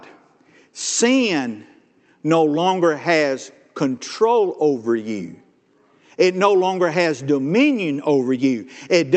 sin no longer has control over you. It no longer has dominion over you. It